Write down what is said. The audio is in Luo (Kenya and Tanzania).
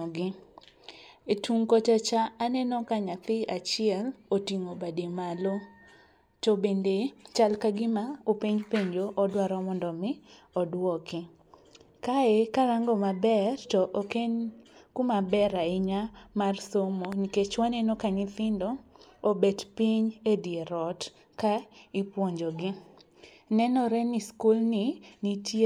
E tung' kocha aneno ka nyathi achiel oting'o bade malo to bende chal ka gima openj penjo odwaro mondo mi oduoki. Kae karango maber to ok en ka maber ahinya mar somo nikech waneno ka nyithindo obet piny edier ot ka ipuonjogi. Nenore ni skulni nitiere